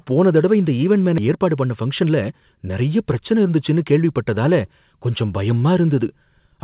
போன தடவ இந்த ஈவென்ட் ஏற்பாடு பண்ண ஃபங்ஷன்ல நறைய பிரச்சனை இருந்துச்சுனு கேள்விப்பட்டதால கொஞ்சம் பயமா இருந்தது,